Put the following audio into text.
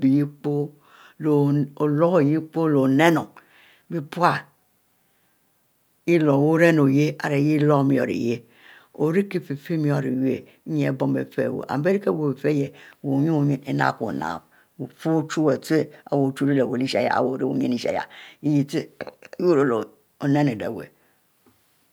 epoh leh oloro oyeh leh oninu bepule yeh iloro wu ren oyeh irie yeh loro mur iyah ori kie-fie-fieh mu iwu ninne bon bie fie wuie and bie rie kie fie-fieh yah wu-wuninn-uninn inap ko nap kofie ochuwue ute ari wu ochu lyiel wu lel shieh nyin ute owurro oninu leh wu